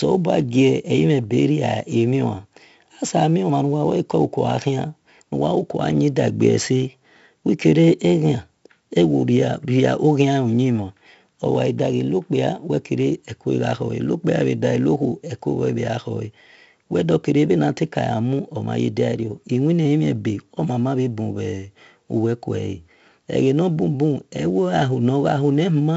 selobua ghe gie elimhenbe ria moba asabormie omhan nuwa bhor wo ki gha khian nuwa wo luemhin da egbe ese will wo kae eghia ewo ria oghialeb uyimhien weghai daghe no kpia ukhor ghi gha khole eno kpia gha daghu wel eko bho ghi bhe gha whole wel dovere bhe na kaya mu omhan yediarior wel do kere iwine llmebe obhe mama bu bhu welkuele egheni nor bubu ahu nel